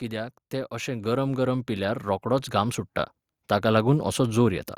कित्याक, तें अशें गरम गरम पिल्यार रोखडोच घाम सुट्टा. ताका लागून असो जोर येता.